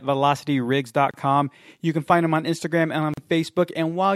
velocityrigs.com. You can find them on Instagram and on Facebook. And while